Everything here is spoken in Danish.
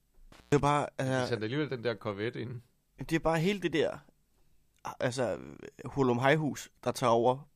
bare... Altså, de sendte alligevel den der korvette ind. Det er bare hele det der, altså, Holum Hejhus, der tager over